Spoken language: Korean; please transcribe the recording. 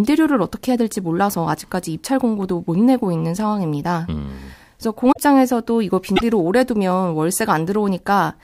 임대료를 어떻게 해야 될지 몰라서 아직까지 입찰 공고도 못 내고 있는 상황입니다. 음. 그래서 공항 입장에서도 이거 빈자리로 오래 두면 월세가 안 들어오니까